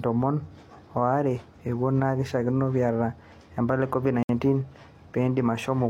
tomon o are ooponu naa keishiakino piata impala e covid-19 peendim ashomo